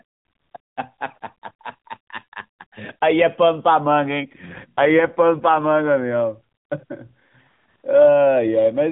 aí é pano pra manga, hein? Aí é pano pra manga mesmo. Ai, ai, mas